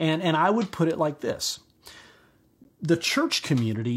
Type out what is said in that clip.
And, and I would put it like this the church community